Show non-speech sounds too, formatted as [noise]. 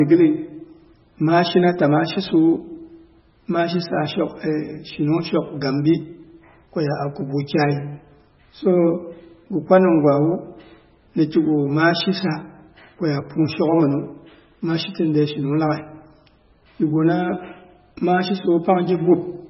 digɨli, maa shina ta maa shisiwu, maa shisa shok [hesitation] shinungshok gambi, koya 'a kub wukyai so gɨ kwa nimgwawu, nikigu maa shisa koya pung shokꞌgha minu. Maa shisa nde shinung laghai, kigu na maa shisawu, pangi gub,